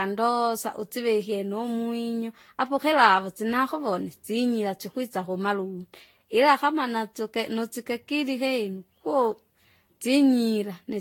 ukandosa, usivikie numwinyo. Apokilavu sinakuvone tsinyira sikwisa kumalundi, ila kama natsuke nusike kili hinu tsinyira,